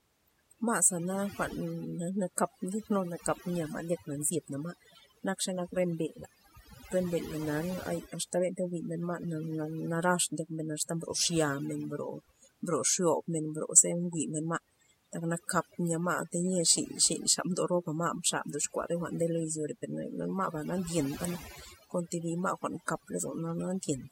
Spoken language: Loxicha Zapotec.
Ma' zana jwa'n na nakap ndyak nun ma' kap nya ma' ndyakna nzyebna ma' nak xe nak re mbela', re mbela' na ay asta benta jwi'men ma' na- na narax ndyak men asta mbro xyamen men mbro- mbro xobmen ze njwi'men ma', tak nakap nya ma' tayi'a xin- xin ya mdo roba ma' xa mdoxkua re jwa'n ndelo izyore per ma'ba na ndyentana, kon thidi ma' jwa'n na ndyentana lozon na ndyentana